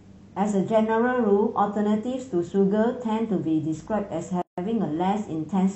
as a general rule alternatives to sugar tend to be describe as having a less intense